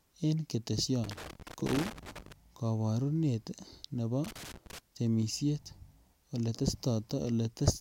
en Keteshoni kou koborunet nebo temishet iletesto oletestoito